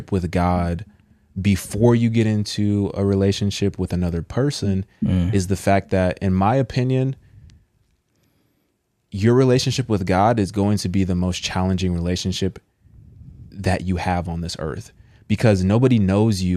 with God before you get into a relationship with another person mm. is the fact that in my opinion your relationship with God is going to be the most challenging relationship that you have on this earth because nobody knows you